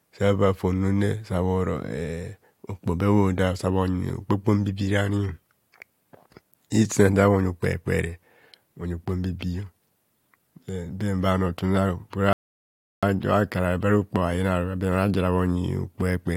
sava fonnomme sabhore eh okpo be bhoda sabhonyi eh okpokpo mbibiriani insed gwaja bhonyi okpo ekpere bhonyi gwambibii den banotumna ru bara okpohoabhayinarary mahara bhonyi okpo ekpe